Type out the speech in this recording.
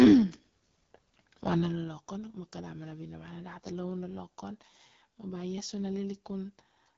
vana lolokon ma kada ma vinavana dat ta loun a lokon, ma ba iesu na lilikun